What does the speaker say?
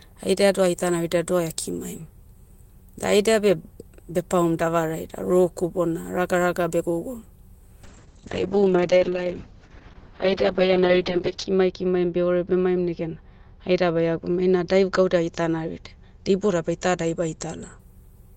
Haidia doh aita naridia doh ekimaim. Da haida beh, bepaum davarai da roku bona ragaraga begogom. Ai iboumai daelai, haida baia naridiam beh kimai kimaim beore bemaim negena, haida baia goum eina daiv gauda aita narid, da iboudai baita dai baitala.